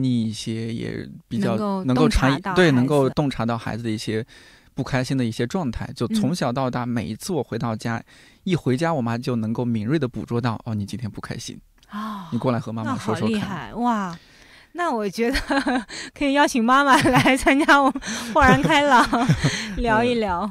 腻一些，也比较能够察对能够洞察到孩子的一些不开心的一些状态。就从小到大，每一次我回到家，一回家我妈就能够敏锐的捕捉到，哦，你今天不开心啊，你过来和妈妈说说看。那我觉得 可以邀请妈妈来 参加我豁 然开朗，聊一聊。